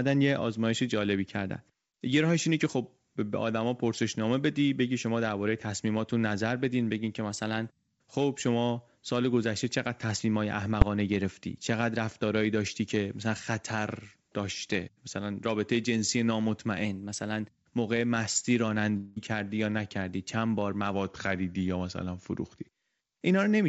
یه آزمایش جالبی کردن یه راهش اینه که خب به آدما نامه بدی بگی شما درباره تصمیماتون نظر بدین بگین که مثلا خب شما سال گذشته چقدر های احمقانه گرفتی چقدر رفتارایی داشتی که مثلا خطر داشته مثلا رابطه جنسی نامطمئن مثلا موقع مستی رانندگی کردی یا نکردی چند بار مواد خریدی یا مثلا فروختی اینا رو نمیشه